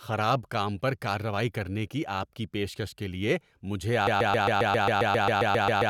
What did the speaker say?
خراب کام پر کارروائی کرنے کی آپ کی پیشکش کے لیے مجھے آپ